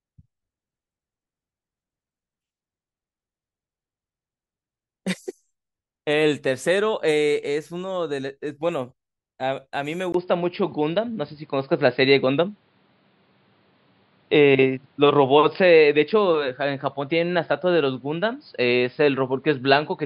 El tercero eh, es uno de... le- es- bueno, a, a mí me gusta mucho Gundam. No sé si conozcas la serie Gundam. Eh, los robots, eh, de hecho, eh, en Japón tienen una estatua de los Gundams. Eh, es el robot que es blanco, que tiene